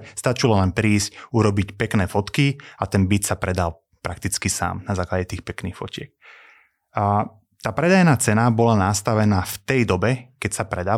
stačilo len prísť, urobiť pekné fotky a ten byt sa predal prakticky sám na základe tých pekných fotiek. A tá predajná cena bola nastavená v tej dobe, keď sa